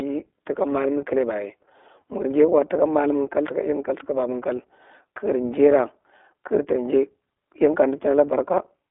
kuɗaiji taka malumni kaleba yeye, magar njai kwa taka mallumnga kal, taka iyang kal taka babang kal, kagar njaira kagar ta njai, iyang kan ndibchin alag barka,